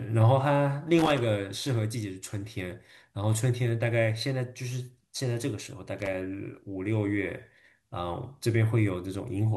然后它另外一个适合季节是春天，然后春天大概现在就是现在这个时候，大概五六月，啊、这边会有这种萤火